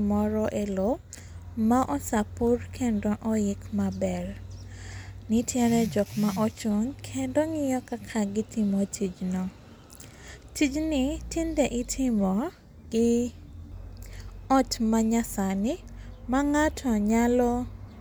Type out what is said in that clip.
gimoro e loo maosepur kendo oik maber. Nitiere jokma ochung' kendo ng'iyo kaka gitimo tijno. Tijni tinde itimo gi ot manyasani mang'ato nyalo